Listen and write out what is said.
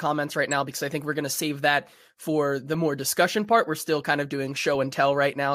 comments right now because I think we're going to save that for the more discussion part. We're still kind of doing show and tell right now,